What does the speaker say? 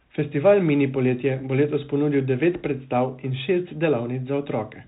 Festival Mini poletje bo letos ponudil devet predstav in šest delavnic za otroke.